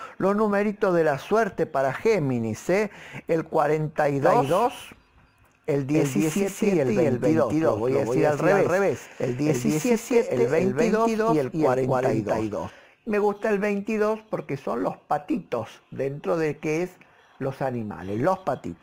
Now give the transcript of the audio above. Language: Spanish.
Los numeritos de la suerte para Géminis, ¿eh? el 42, el 17 y el 22. Lo voy a decir al revés. El 17, el 22 y el 42. Me gusta el 22 porque son los patitos dentro de que es los animales, los patitos.